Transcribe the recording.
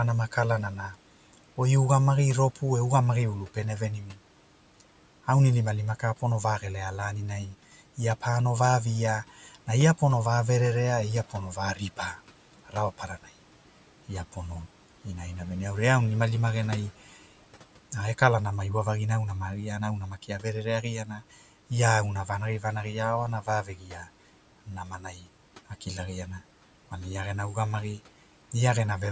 namanama kalanana, oi ugamagi ropu e ugamagi ulu pene venimu, aunilimalima ka pono va gelea laninai, ia pano va via, na ia pono va vererea e ia pono va ripa, raoparanai, ia pono, ina ina venia aurai e aunilimalima genai, na e kalanama iwavagina auna maa giana auna maki a verere agiana, ia auna vanagi vanagi a aoana va vegia, namanai, a kilagiana, kwalna ia gena ugamagi, ia gena ve